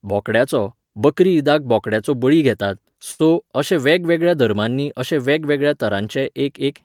बोकड्याचो, बकरी इदाक बोकड्याचो बळी घेतात, सो, अशे वेगवेगळ्या धर्मांनी अशे वेगवेगळ्या तरांचें एक एक